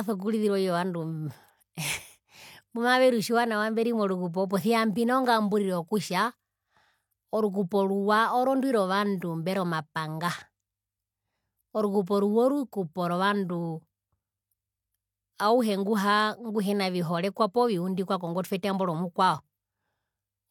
riso kuzirwa iyo vandu mberi morukupo posia mbinongamburiro yokutja orukupo ruwa orondwi rovandu mberi omapanga orukupo ruwa orukupo rovanduu auhe nguhaa nguhena vihorekwa poo viundikwa kokngotwe etambo romukwao,